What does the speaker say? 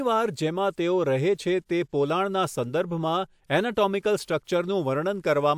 ઘણીવાર જેમાં તેઓ રહે છે તે પોલાણના સંદર્ભમાં એનાટોમિકલ સ્ટ્રક્ચરનું વર્ણન કરવામાં